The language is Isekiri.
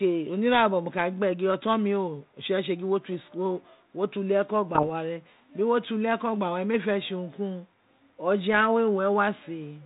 ni irabo bo mo ka gin oritse tse gin wo twi school wo twi uleiko gba wa mee fe tse urun ki urun oje ghan we uwo re wa see